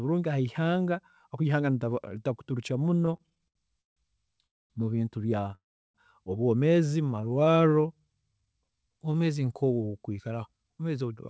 bulungi haihanga, obu ihanga niriba ritakuturukya muno, mubintu bya obwoomeezi mumarwaarro, obwoomeezi nkoobu kwiikaraho, obwoomeezi obu nibuba